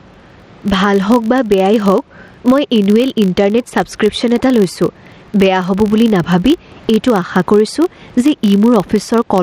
ভাল হওক বা বেয়াই হওক, মই এনুৱেল ইণ্টাৰনেট ছাবস্ক্ৰিপশ্যন এটা লৈছো, বেয়া হ'ব বুলি নাভাবি এইটো আশা কৰিছো যে ই মোৰ অফিচৰ